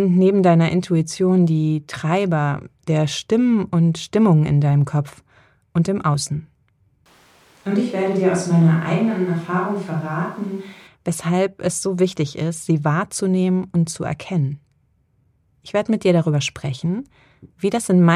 sind neben deiner Intuition die Treiber der Stimmen und Stimmungen in deinem Kopf und im Außen. Und ich werde dir aus meiner eigenen Erfahrung verraten, weshalb es so wichtig ist, sie wahrzunehmen und zu erkennen. Ich werde mit dir darüber sprechen, wie das in